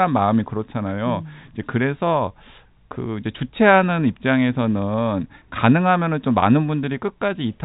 마음이 그렇잖아요. 음. 이제 그래서 그 이제 주최하는 입장에서는 가능하면은 좀 많은 분들이 끝까지